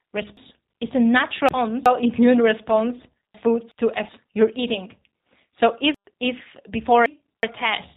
response is a natural immune response to a foods you're eating. So if if before a test